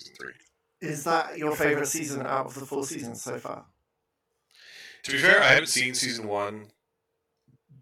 three. Is that your favorite season out of the four seasons so far? To be fair, I haven't seen season one